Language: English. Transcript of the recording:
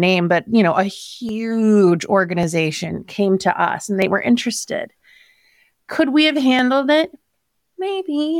name, but you know, a huge organization came to us and they were interested could we have handled it? Maybe.